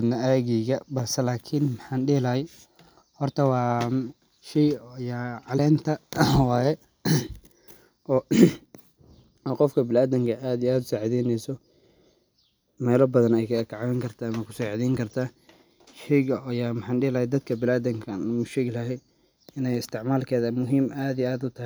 badna aai giigi balsa laakin maxan dhelaay. Horta waam shii o yaa caleenta ah way oo qofka bilaadan jecelan aad u saaceydiinayso maylo badan ay ka caawin kartaa ama ku saaceyn kartaa. Shayga ayaa maxan dhelaay dadka bilaadan kan muusheygil haay inee estaamalkeeda muhiim aad iyo aado